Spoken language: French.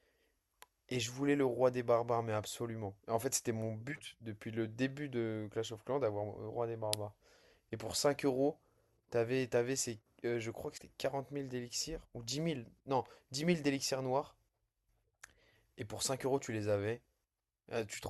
et je voulais le roi des barbares, mais absolument. En fait, c'était mon but depuis le début de Clash of Clans d'avoir le roi des barbares. Et pour 5 euros, t'avais, t'avais ces, euh, je crois que c'était quarante mille d'élixirs, ou dix mille, non, dix mille d'élixirs noirs, et pour 5 euros, tu les avais. Euh, tu te